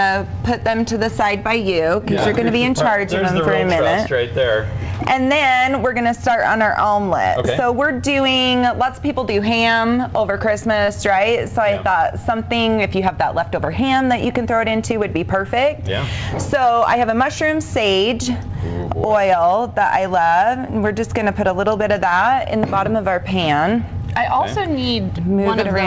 put them to the side by you because yeah. you're gonna be in charge of them the for a minute. right there. And then we're gonna start on our omelet. Okay. So we're doing, lots of people do ham over Christmas, right? So yeah. I thought something, if you have that leftover ham that you can throw it into would be perfect. Yeah. So I have a mushroom sage Ooh, oil that I love. And we're just gonna put a little bit of that in the bottom of our pan. I also need Move one of